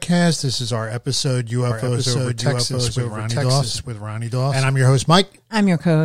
Podcast. This is our episode UFOs Over Texas with Ronnie Dawson. And I'm your host, Mike. I'm your co